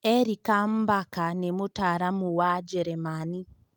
Erika Mbaka nĩ mũtaaramu wa Njeremani.